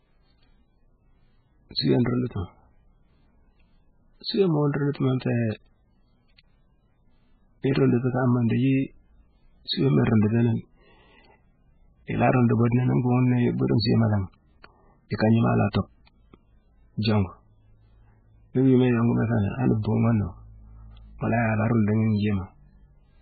Suuwéne nruundutima, suuwéma wu nruundutima nféé: nii irundutu kaama ndéjii suuwéma irundutinini; i la rundu buudena, ni bhuughune ni buude nsiigima langhi, ikanjima a la teube jongu. Ni wiima iyonguma i fé ni, hani bhuughune noo, mu la yick a la rundughi njiima,